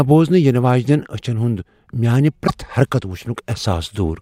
بوزنہٕ یِنہٕ واجِنین أچھن ہُند میانہِ پریٚتھ حركت وُچھنُك احساس دوٗر